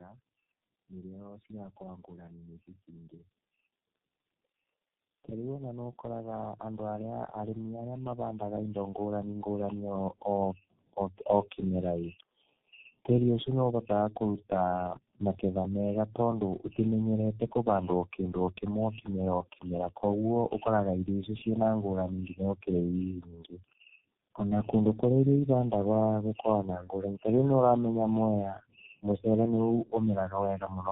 nĩrĩo cigakorwa ngũrani gũici cingĩ. Ta rĩũ ona nĩ ũkoraga andũ arĩa arĩmi arĩa mahandaga indo ngũrani ngũrani okĩmera ĩ tĩri ũcu nĩũhotaga kũruta magetha mega tondũ ũtĩmenyerete kũhandwa o kĩndũ o kĩmwe o kĩmera koguo ũgakoraga irio icu cina ngũrani nginya gũkĩra irio irĩa ingĩ, ona kũndũ kũrĩa irio ihandagwa gũkũ gũkoragwa na ngũrani. Ta rĩũ nĩ ũramenya Mwea mũcere nĩũ ũmeraga wega mũno.